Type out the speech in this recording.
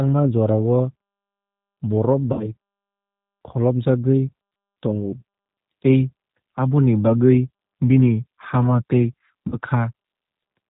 kwchngma jora o borof bai kholopjagwui tango tei aboni bagwui bini hama tei bwkha